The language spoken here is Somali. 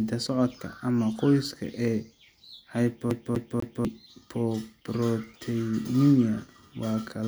hidda-socodka ama qoyska ee hypolipoproteinemia waa kala